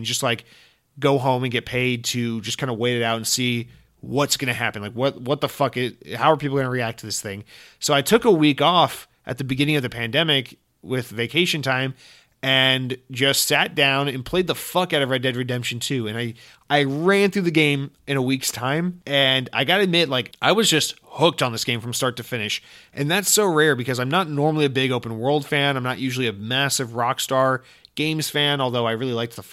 and just like go home and get paid to just kind of wait it out and see what's going to happen. Like what what the fuck is how are people going to react to this thing? So I took a week off at the beginning of the pandemic with vacation time and just sat down and played the fuck out of Red Dead Redemption 2 and I I ran through the game in a week's time and I got to admit like I was just hooked on this game from start to finish. And that's so rare because I'm not normally a big open world fan. I'm not usually a massive Rockstar games fan, although I really liked the